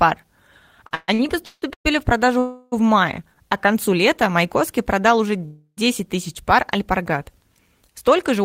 пар. Они поступили в продажу в мае, а к концу лета Майковский продал уже 10 тысяч пар альпаргат. Столько же